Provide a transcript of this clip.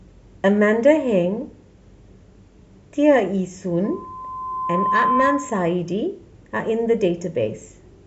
Amanda Heng Tear Ee Soon and Adnan Saidi are in the database